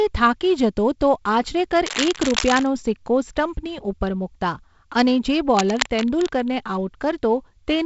થાકી જતો, તો આચરેકર એક રૂપિયાનો સિક્કો સ્ટમ્પની ઉપર મૂકતા અને જે બોલર તેંદુલકરને આઉટ કરતો તેને